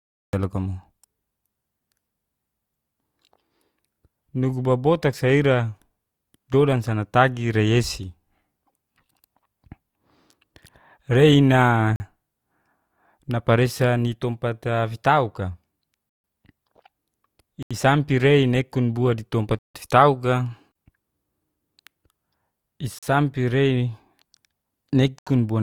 masikita loka mo. Nugu babotaksa ira dodansa natagirayesi, reina naparesa nitompat'a fitauka isampe rei nekunbua ditompat fitauka, isampe rei nekunbua